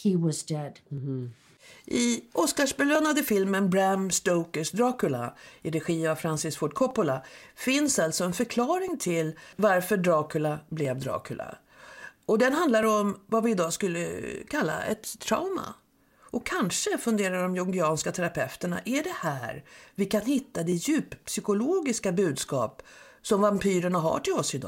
he was dead. Mm-hmm. I Oscarsbelönade filmen Bram Stokers Dracula i regi av Francis Ford Coppola finns alltså en förklaring till varför Dracula blev Dracula. Och den handlar om vad vi idag skulle kalla ett trauma. Och kanske, funderar de jungianska terapeuterna, är det här vi kan hitta det djuppsykologiska budskap som vampyrerna har till oss